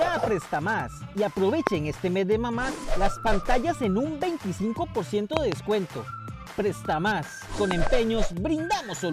a Prestamás y aprovechen este mes de mamá las pantallas en un 25% de descuento. Prestamás, con empeños brindamos